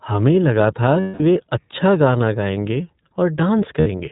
हमें लगा था वे अच्छा गाना गाएंगे और डांस करेंगे।